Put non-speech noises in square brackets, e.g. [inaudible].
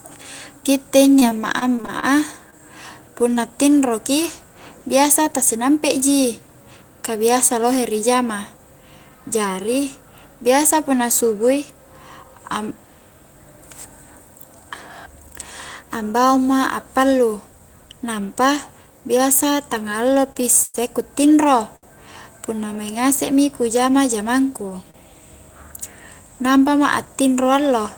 Gitte inni amma-amma a, punna tinroki biasa ta sinampe ji ka biasa lohe ri jama jari biasa punna subui [unintelligible] ambaung ma akpallu nampa bisa tangallo pi isse ku tinro punna maing ngase mi ku jama-jamangku nampa ma attinro allo